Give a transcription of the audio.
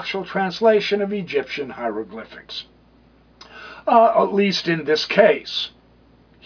actual translation of Egyptian hieroglyphics. Uh, at least in this case,